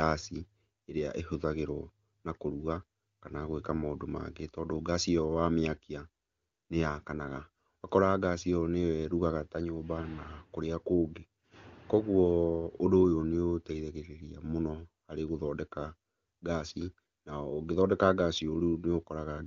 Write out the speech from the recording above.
ngaci ĩrĩa ĩhũthagĩrwo na kũruga kana gwĩka maũndũ mangĩ tondũ ngaci ĩyo wamĩakia nĩyakanaga. Ũgakora ngaci ĩyo nĩyo ĩrugaga ta nyũmba na kũrĩa kũngĩ. Kuoguo ũndũ ũyũ nĩũteithagĩrĩria mũno harĩ gũthondeka ngaci na ũngĩthondeka ngaci ũũ rĩu nĩũkoraga